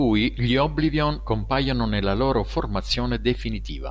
cui gli Oblivion compaiono nella loro formazione definitiva.